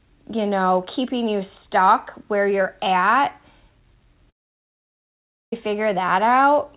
you know, keeping you stuck where you're at figure that out,